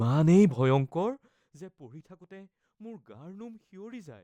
ইমানেই ভয়ংকৰ যে পঢ়ি থাকোঁতে মোৰ গাৰ নোম শিয়ৰি যায়।